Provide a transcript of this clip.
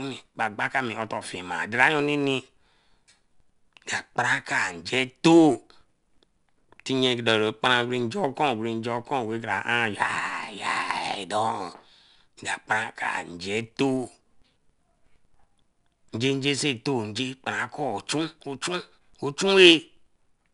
agbaka mi fiama. Dera nni nka paranka njetoo. Tinye dore kparan me reinje okun bey reinja okun reka arani hie hie doen nka kparan kai nja etoo njenje see etoo nje kparanko ochun ochun weey